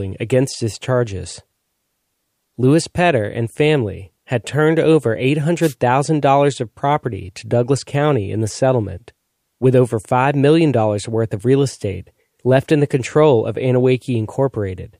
against his charges. Louis Petter and family had turned over $800,000 of property to Douglas County in the settlement, with over $5 million worth of real estate left in the control of Anneewakee Incorporated,